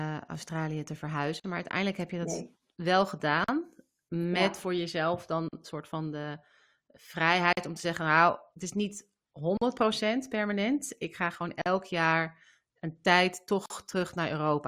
Australië te verhuizen. Maar uiteindelijk heb je dat wel gedaan. Met voor jezelf dan een soort van de vrijheid om te zeggen: Nou, het is niet 100% permanent. Ik ga gewoon elk jaar een tijd toch terug naar Europa.